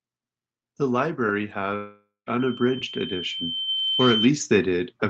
The library have unabridged edition, or at least they did a